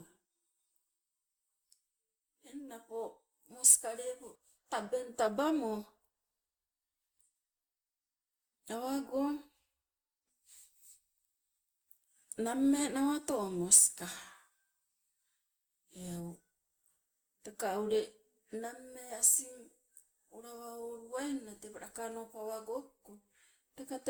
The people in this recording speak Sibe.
eng napo moska lepo tabeng tabamo awago nammee nawato o moska eu, teka ule nammee asing olawa oluwainna te lakano pawago poko teka